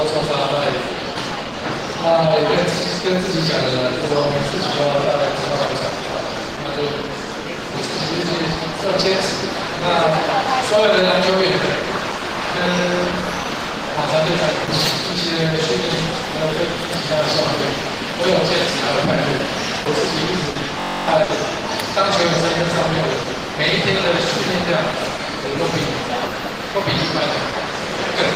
候受伤，那也那也跟跟自己讲的多，自己要在知道要怎么样，那就我自己就是要坚持，那所有的篮球员跟。不管长期一些训练，还有跟其他教练，我有坚持还有派对。那自己一直在当球员身份上面，我每一天的训练量，我都比不比一般的更多。